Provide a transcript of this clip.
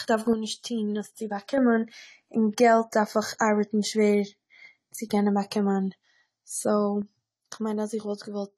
איך דארף גארנישט טוהן עס צו באקומען און געלט דארף איך ארבעטן שווער צו קענען באקומען, סו, איך מיין אז איך וואלט געוואלט